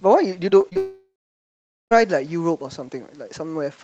but why you you don't you try like Europe or something like like somewhere